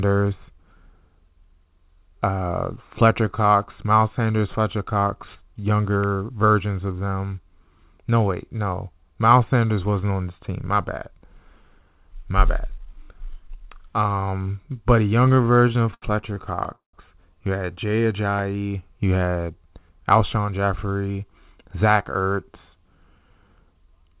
Sanders, uh, Fletcher Cox, Miles Sanders, Fletcher Cox, younger versions of them. No, wait, no. Miles Sanders wasn't on this team. My bad. My bad. Um, but a younger version of Fletcher Cox you had Jay Ajayi. You had Alshon Jeffery, Zach Ertz,